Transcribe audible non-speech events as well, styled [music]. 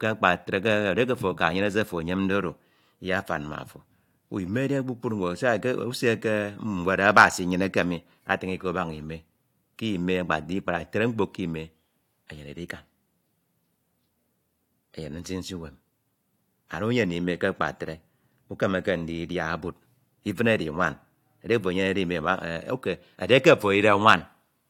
ke akpatre, edieke ofo aka enyenede se ofo enyemde oro, iyatam. ma ofo. Ime edi kpukpru mkpo Siak ekedi usie ke ñwed Abasi nnyin eke mi afiñ Iko abaña Ime, K’ime abpatre mkpo k’ime enyene edikan enyene nsi nisi Uwem and unyene ime ke akpatre ukemeke ndidia bud. ifin edi nwan. Edieke ofo enyenede. abaña [hesitation] okay edũke ofo edide nwan